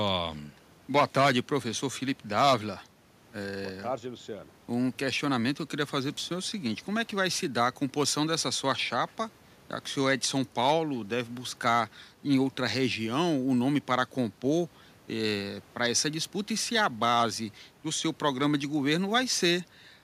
Boa tarde, professor Felipe Dávila. É, Boa tarde, Luciano. Um questionamento que eu queria fazer para o senhor é o seguinte: como é que vai se dar a composição dessa sua chapa? Já que o senhor é de São Paulo, deve buscar em outra região o um nome para compor é, para essa disputa e se a base do seu programa de governo vai ser